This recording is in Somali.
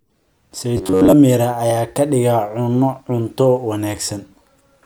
Saytuun la miiray ayaa ka dhiga cunno-cunto wanaagsan.